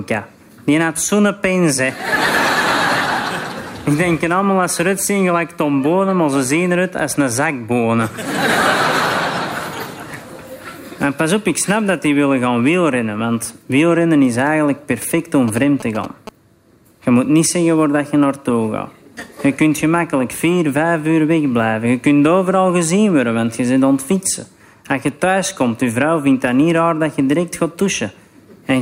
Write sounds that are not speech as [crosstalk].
Die had zo'n pijn, hè. Ik denk in allemaal als ze eruit zien gelijk Tom Bonen, maar ze zien rut als een zak bonen. [laughs] en pas op, ik snap dat die willen gaan wielrennen, want wielrennen is eigenlijk perfect om vreemd te gaan. Je moet niet zeggen waar dat je naartoe gaat. Je kunt gemakkelijk vier, vijf uur wegblijven. Je kunt overal gezien worden, want je zit aan het fietsen. Als je thuis komt, je vrouw vindt dat niet raar dat je direct gaat touchen, En